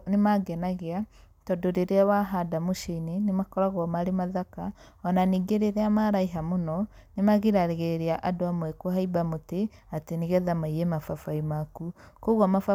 nĩmangenagia, tondũ rĩrĩa wahanda mũciĩ-inĩ, nĩmakoragwo marĩ mathaka, ona ningĩ rĩrĩa maraiha mũno, nĩmagiragĩrĩria andũ amwe kũhaimba mũtĩ, atĩ nĩgetha maiye mababaĩ maku. Koguo mababaĩ